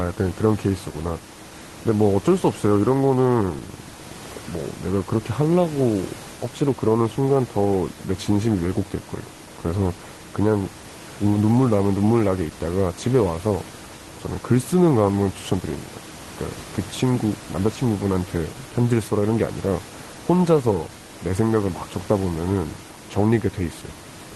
약간 그런 케이스구나. 근데 뭐 어쩔 수 없어요. 이런 거는 뭐 내가 그렇게 하려고 억지로 그러는 순간 더 내 진심이 왜곡될걸요. 그래서 그냥 눈물 나면 눈물 나게 있다가 집에 와서 저는 글 쓰는 거 한번 추천드립니다. 그러니까 그 친구 남자친구분한테 편지를 써라 이런 게 아니라 혼자서 내 생각을 막 적다 보면은 정리가 돼 있어요.